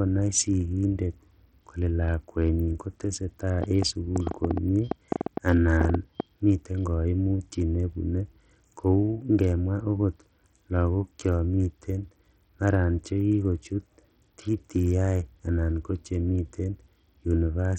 konai sikindet kole lakwenyin kotesetaa en sugul anan miten koimutyet nebune kou ingemwaa okot kou lagok chon miten maran chekikochut TTI anan kochemiten University